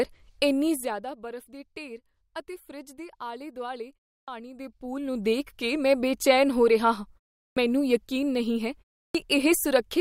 ਇੰਨੀ ਜ਼ਿਆਦਾ ਬਰਫ਼ ਦੇ ਢੇਰ ਅਤੇ ਫਰਿੱਜ ਦੇ ਆਲੇ ਦੁਆਲੇ ਪਾਣੀ ਦੇ ਪੂਲ ਨੂੰ ਦੇਖ ਕੇ ਮੈਂ ਬੇਚੈਨ ਹੋ ਰਿਹਾ ਹਾਂ, ਮੈਨੂੰ ਯਕੀਨ ਨਹੀਂ ਹੈ ਕੀ ਇਹ ਸੁਰੱਖਿਅਤ